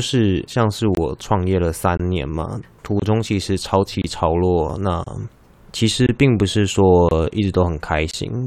是像是我创业了三年嘛，途中其实潮起潮落，那其实并不是说一直都很开心。